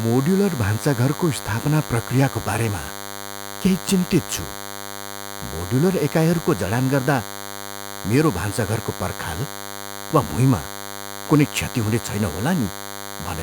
Modular भान्साघरको स्थापना प्रक्रियाको बारेमा केही चिन्तित छु। मोड्युलर एकाइहरूको जडान गर्दा मेरो भान्साघरको पर्खाल वा भुइँमा कुनै क्षति हुने छैन होला नि भनेर